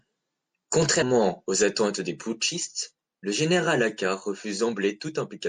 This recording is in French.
Contrairement aux attentes des putschistes, le général Akar refuse d'emblée toute implication.